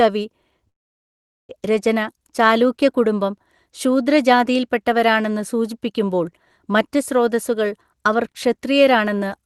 കവി രചന ചാലൂക്യകുടുംബം ശൂദ്ര ജാതിയിൽപ്പെട്ടവരാണെന്നു സൂചിപ്പിക്കുമ്പോള്‍ മറ്റ് സ്രോതസ്സുകൾ അവർ ക്ഷത്രിയരാണെന്ന്